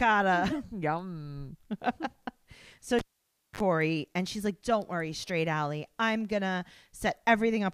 piccata. Yum. so Corey and she's like, Don't worry, straight alley. I'm gonna set everything up